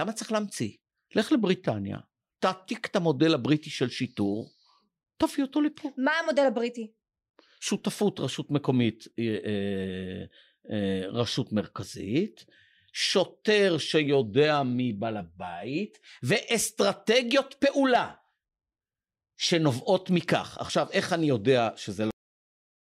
למה צריך להמציא? לך לבריטניה, תעתיק את המודל הבריטי של שיטור, תביא אותו לפה. מה המודל הבריטי? שותפות רשות מקומית, אה, אה, רשות מרכזית, שוטר שיודע מי בעל הבית, ואסטרטגיות פעולה. שנובעות מכך. עכשיו, איך אני יודע שזה לא